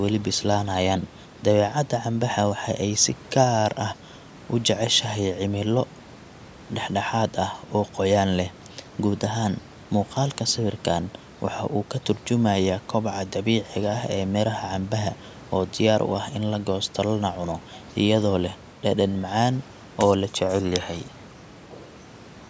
weli bislaanayaan. Dabeecadda cambaha waxa ay si gaar ah u jeceshahay cimilo dhexdhexaad ah oo qoyaan leh. Guud ahaan, muuqaalka sawirkaan waxa uu ka tarjumayaa koboca dabiiciga ah ee miraha cambaha, oo diyaar u ah in la goosto lana cuno, iyadoo leh dhadhan macaan oo la jecel yahay.